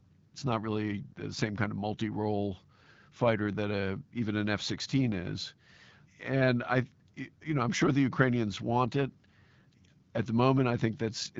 It's not really the same kind of multi role fighter that a, even an F 16 is. And I, you know, I'm sure the Ukrainians want it at the moment, I think that's